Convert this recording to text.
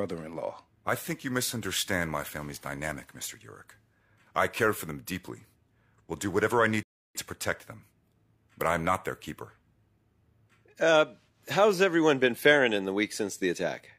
brother in law? I think you misunderstand my family's dynamic, Mr. Urich. I care for them deeply. Will do whatever I need to protect them, but I'm not their keeper. Uh, how's everyone been faring in the week since the attack?